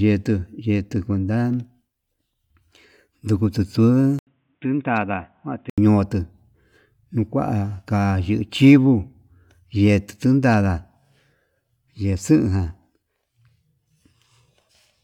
yetuu, yetuu ndan ndukutu tuu tuntanda ndiñotu ndukua, kayuu chivo yee tun tuntada yexuján.